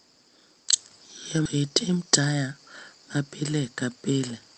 Yie itim taya ma pile ka pile